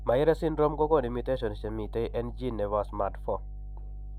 Myhre syndrome kogonu mutations chemiten en gene noton nebo SMAD4